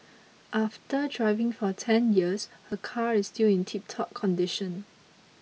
after driving for ten years her car is still in tiptop condition